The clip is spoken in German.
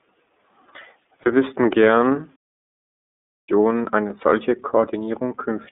Wir wüssten gern, Kommission eine solche Koordinierung künftig